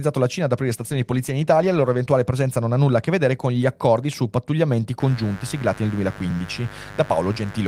la Cina ad aprire stazioni di polizia in Italia, la loro eventuale presenza non ha nulla a che vedere con gli accordi su pattugliamenti congiunti siglati nel 2015 da Paolo Gentiloni, quindi